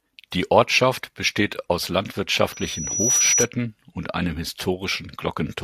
Die Ortschaft besteht aus landwirtschaftlichen Hofstätten und einem historischen Glockenturm.